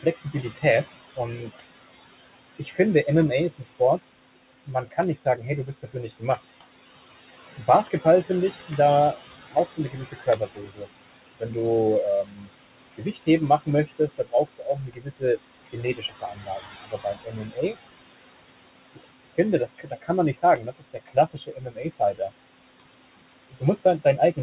Flexibilität und ich finde, MMA ist ein Sport, man kann nicht sagen, hey, du bist dafür nicht gemacht. Basketball, finde ich, da brauchst du eine gewisse Körpergröße. Wenn du ähm, Gewichtheben machen möchtest, da brauchst du auch eine gewisse genetische Veranlagung. Aber beim MMA ich finde, das, da kann man nicht sagen, das ist der klassische MMA-Fighter. Du musst dein, deinen eigenen Stil